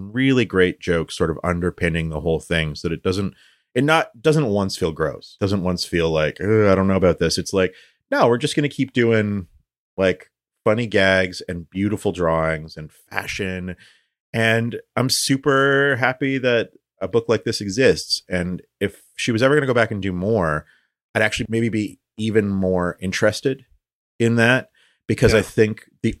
really great jokes sort of underpinning the whole thing, so that it doesn't it not doesn't once feel gross, doesn't once feel like I don't know about this. It's like no, we're just gonna keep doing like funny gags and beautiful drawings and fashion and I'm super happy that a book like this exists. And if she was ever going to go back and do more, I'd actually maybe be even more interested in that because yeah. I think the